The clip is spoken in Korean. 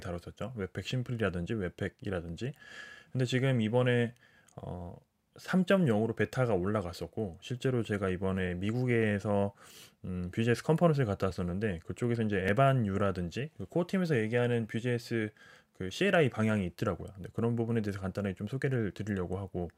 다뤘었죠. 웹팩 심플이라든지 웹팩이라든지 근데 지금 이번에 어, 3.0으로 베타가 올라갔었고 실제로 제가 이번에 미국에서 음, 뷰제스 컨퍼런스를 갔다 왔었는데 그쪽에서 이제 에반 유라든지 그 코어팀에서 얘기하는 뷰제스 그 CLI 방향이 있더라고요. 근데 그런 부분에 대해서 간단하게 좀 소개를 드리려고 하고